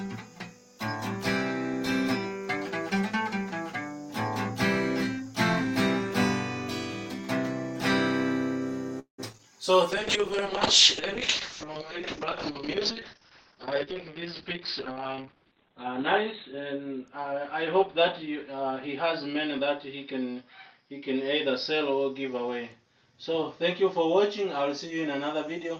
So thank you very much Eric from Eric Blackmon Music. I think these picks um, uh, nice, and I hope that you, uh, he has many that he can he can either sell or give away. So thank you for watching. I'll see you in another video.